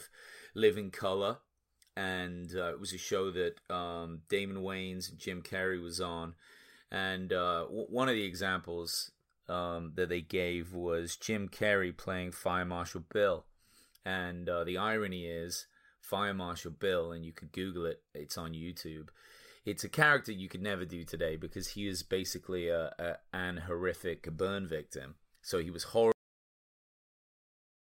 Living Color and uh, it was a show that um, Damon Wayans and Jim Carrey was on. And uh, w- one of the examples um, that they gave was Jim Carrey playing Fire Marshal Bill. And uh, the irony is, Fire Marshal Bill, and you could Google it, it's on YouTube. It's a character you could never do today because he is basically a, a an horrific burn victim. So he was horribly like